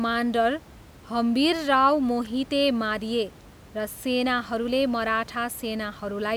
commander Hambirrao Mohite मारिए र सेनाहरूले मराठा सेनाहरूलाई